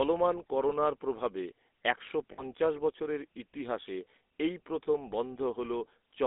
চলমান করোনার প্রভাবে একশো পঞ্চাশ বছরের ইতিহাসে এই প্রথম বন্ধ হলো